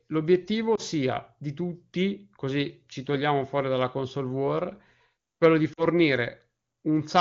l'obiettivo sia di tutti, così ci togliamo fuori dalla console war, quello di fornire un